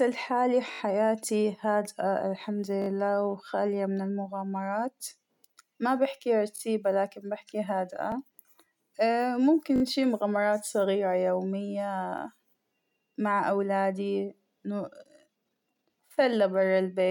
الحالى حياتى هادئة الحمد لله ،وخالية من المغامرات ، ما بحكى رتيبة لكن بحكى هادئة ،اا- ممكن شى مغامرات صغيرة يومية ، مع أولادى -نو اا نفل برة البيت